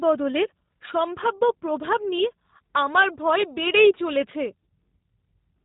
বদলের সম্ভাব্য প্রভাব নিয়ে আমার ভয় বেড়েই চলেছে।